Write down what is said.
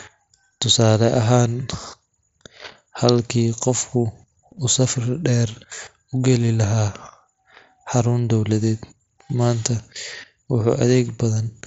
halki uu qof safar deer ugali lahaa,